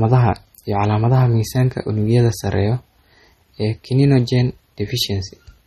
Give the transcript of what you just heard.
calamadaha iyo calaamadaha miisaanka unugyadu sareeyo ee kininogen deficiency?